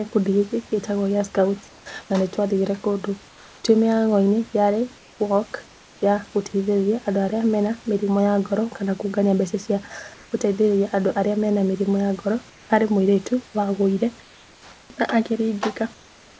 gĩkundi gĩkĩgĩtagwo gĩa scout na nĩ twathire kũndũ. Twĩ mĩhang'o-inĩ yarĩ walk ya gũteithiriria andu arĩa marĩ na mĩrimũ ya ngoro, kana kũngania mbeca cia gũteithĩriria andũ arĩa marĩ na mĩrimũ ya ngoro. Harĩ mũirĩtu wagũire na akĩringĩka